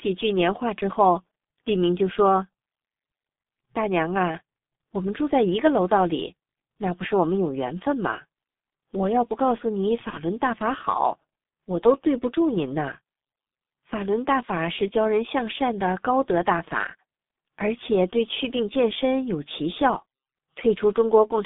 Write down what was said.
几句年话之后，李明就说：“大娘啊，我们住在一个楼道里，那不是我们有缘分吗？”我要不告诉你法轮大法好，我都对不住您呐。法轮大法是教人向善的高德大法，而且对祛病健身有奇效。退出中国共